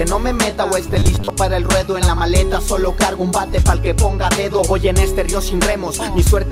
que no me meta o esté listo para el ruedo en la maleta Solo cargo un bate pa'l que ponga dedo Voy en este río sin remos, mi suerte